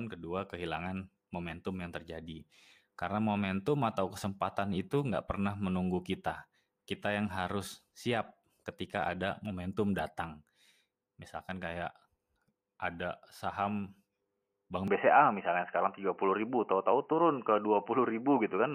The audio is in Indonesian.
Kedua, kehilangan momentum yang terjadi. Karena momentum atau kesempatan itu nggak pernah menunggu kita. Kita yang harus siap ketika ada momentum datang. Misalkan kayak ada saham Bank BCA misalnya sekarang 30 ribu, tahu-tahu turun ke 20 ribu gitu kan.